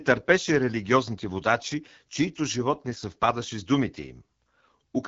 търпеше религиозните водачи, чието живот не съвпадаше с думите им.